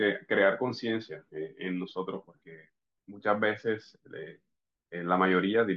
que, crear conciencia eh, en nosotros, porque muchas veces, eh, en la mayoría,